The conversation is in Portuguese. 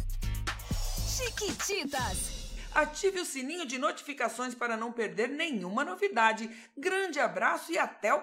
Chiquititas! Ative o sininho de notificações para não perder nenhuma novidade. Grande abraço e até o